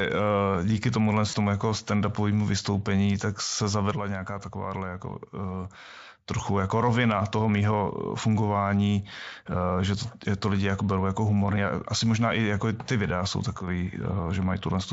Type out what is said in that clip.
uh, díky tomu z tomu jako stand-upovému vystoupení tak se zavedla nějaká taková jako uh, trochu jako rovina toho mýho fungování, uh, že to, je to lidi jako berou jako humorně. Asi možná i jako ty videa jsou takový, uh, že mají tuhle tu